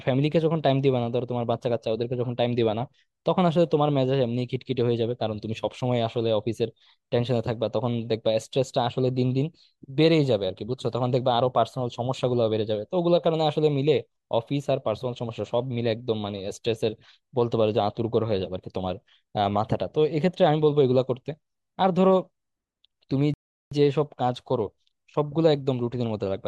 ফ্যামিলিকে যখন টাইম দিবা না ধরো তোমার বাচ্চা কাচ্চা ওদেরকে যখন টাইম দিবা না তখন আসলে তোমার মেজাজ এমনি খিটখিটে হয়ে যাবে কারণ তুমি সবসময় আসলে অফিসের টেনশনে থাকবা তখন দেখবা স্ট্রেসটা আসলে দিন দিন বেড়েই যাবে আর কি বুঝছো তখন দেখবা আরো পার্সোনাল সমস্যাগুলো বেড়ে যাবে তো ওগুলোর কারণে আসলে মিলে অফিস আর পার্সোনাল সমস্যা সব মিলে একদম মানে স্ট্রেসের বলতে পারো যে আঁতুড় করে হয়ে যাবে আর কি তোমার আহ, মাথাটা তো এক্ষেত্রে আমি বলবো এগুলা করতে আর ধরো তুমি যে সব কাজ করো সবগুলো একদম রুটিনের মধ্যে রাখবা